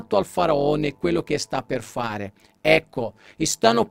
al faraone quello che sta per fare. Ecco, stanno per